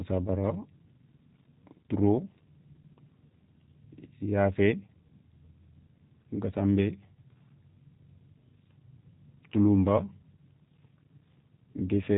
fassa bara, touro, yaafé, gassambé, toulounba, guéssé,